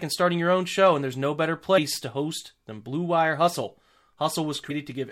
and starting your own show? And there's no better place to host than Blue Wire Hustle. Hustle was created to give